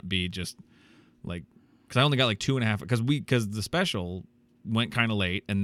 be just like because I only got like two and a half because we because the special went kind of late, and